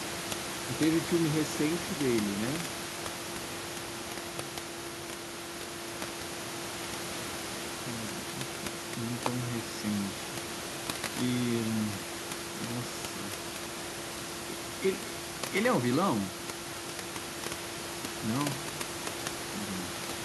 Não Teve filme recente dele, né? Mas não tão recente. E. Nossa. Ele, ele é um vilão? Não? Bem,